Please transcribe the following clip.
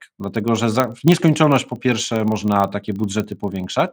Dlatego, że w nieskończoność po pierwsze można takie budżety powiększać,